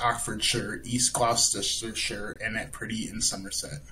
Oxfordshire, east Gloucestershire and at Priddy in Somerset.